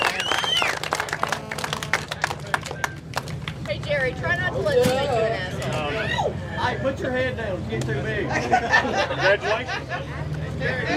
Hey Jerry, try not to let me make you Hey, put your head down. It's getting too big. Congratulations.